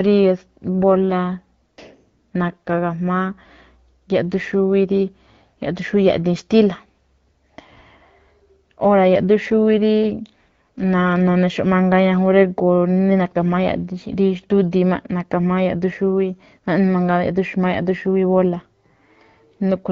rí bola, na̱ka̱ gajma̱á yaꞌduun xúwí rí, yaꞌdiin xtíla̱. Ora̱ yaꞌduun xúwí rí, na̱ne̱xo̱ꞌ mangaa ñajuun drígo̱o̱ rí na̱ka̱ ga̱jma̱á ñajuun drígo̱o̱ rí xndúdii máꞌ, na̱ka̱ ga̱jma̱á yaꞌduun xúwí, naꞌne mangaa máꞌ yaꞌduun xúwí bóla̱, rúꞌkhue̱n